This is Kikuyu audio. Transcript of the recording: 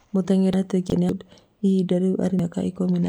Mũteng'eri ndanetĩkia ihinda rĩu arĩ mĩaka ikũmi na